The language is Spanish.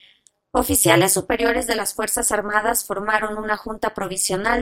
Oficiales superiores de las Fuerzas Armadas formaron una Junta Provisional